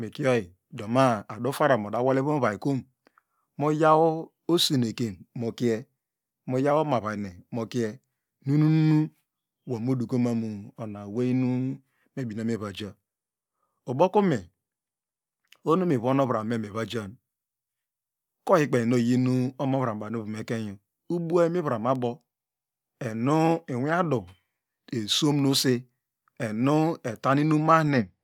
kienyi do ma adu faram odaowolem ivom uvay komo muyaw osenekem kie moyaw omavahine mo kue nunu womudukomamu ona owerjinu mebine meva ja ubokume oho nu mivon ovrane mivo jan koyikpenu oyinu omovram ovrame mivojan koyikpenu oyinu omovran baw ivom ekenyo ubua imivram abo enu inwiadu esom nu usi enu etan inum nahine